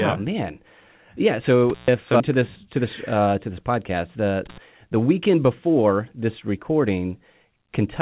yeah. Oh man. Yeah. So if, so to this to this uh, to this podcast, the the weekend before this recording,